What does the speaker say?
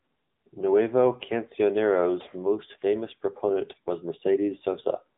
Nuevo Cancionero's most famous proponent was Mercedes Sosa.